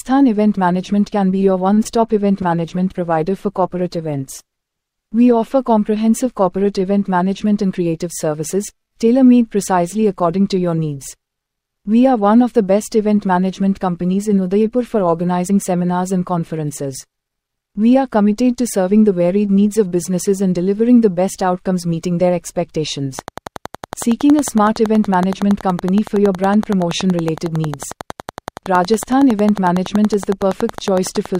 Event Management can be your one-stop event management provider for corporate events. We offer comprehensive corporate event management and creative services, tailor-made precisely according to your needs. We are one of the best event management companies in Udaipur for organizing seminars and conferences. We are committed to serving the varied needs of businesses and delivering the best outcomes meeting their expectations. Seeking a smart event management company for your brand promotion related needs. Rajasthan Event Management is the perfect choice to fulfill